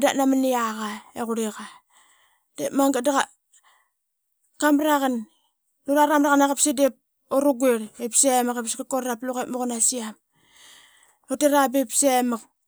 dap namn i yaqa i qurliqa de magat da qa mraqan, lura ramraqanaqa ip diip ura guitl ip semak ip saskarlka ura rapluqa ip ma qunasiam. Utira be semak,